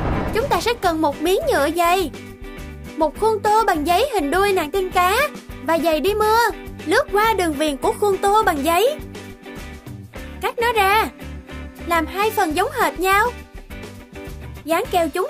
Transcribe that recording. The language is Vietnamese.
Chúng ta sẽ cần một miếng nhựa dày Một khuôn tô bằng giấy hình đuôi nàng tiên cá Và giày đi mưa Lướt qua đường viền của khuôn tô bằng giấy Cắt nó ra Làm hai phần giống hệt nhau Dán keo chúng